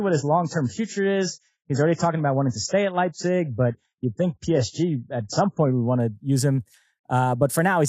what his long term future is. He's already talking about wanting to stay at Leipzig, but you'd think PSG at some point would want to use him. Uh, but for now, he's